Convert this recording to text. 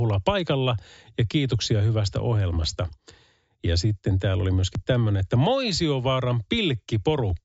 paikalla ja kiitoksia hyvästä ohjelmasta. Ja sitten täällä oli myöskin tämmöinen, että Moisiovaaran pilkkiporukka.